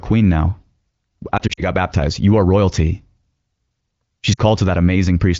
queen now after she got baptized, you are royalty. She's called to that amazing priesthood.